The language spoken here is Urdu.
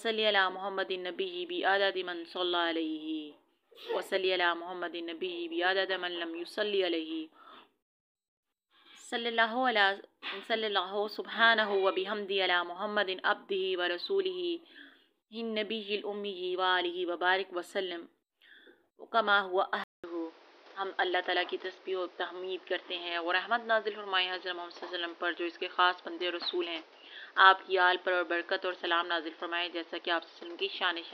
وصلی علی محمد النبی بیعداد من صلی علیہ وصلی علی محمد النبی بیعداد من لم یصلی علیہ صلی اللہ سبحانہ و بحمدی علی محمد عبدہ و رسولہ ہِ نبی وآلہ وبارک وسلم کما ہوا اہل ہو ہم اللہ تعالیٰ کی تسبیح و تحمید کرتے ہیں اور رحمت نازل فرمائے حضرت محمد صلی اللہ علیہ وسلم پر جو اس کے خاص اور رسول ہیں آپ کی آل پر اور برکت اور سلام نازل فرمائے جیسا کہ آپ صلی اللہ علیہ وسلم کی شان